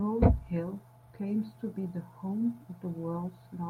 Rose Hill claims to be the home of the world's